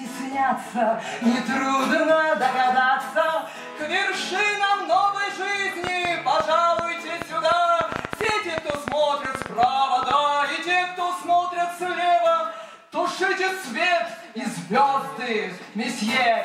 и сняться, нетрудно догадаться к вершинам новой жизни. смотрят справа, да, и те, кто смотрят слева, тушите свет и звезды, месье